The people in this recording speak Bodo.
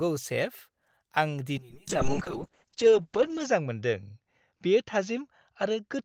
सेफ! आं दिनैनि जामुंखौ जोबोद मोजां मोनदों। बेयो थाजिम आरो